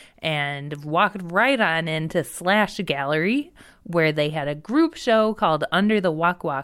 and walked right on into Slash Gallery, where they had a group show called Under the Walk Walk